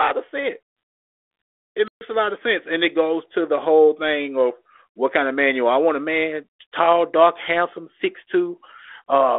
lot of sense. It a lot of sense. And it goes to the whole thing of what kind of man you are. I want a man tall, dark, handsome, 6'2, uh,